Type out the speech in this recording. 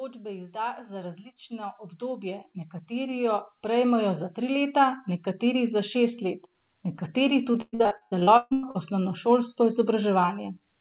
odločbe izda za različno obdobje, nekateri jo prejmejo za tri leta, nekateri za šest let, nekateri tudi za celotno osnovnošolsko izobraževanje.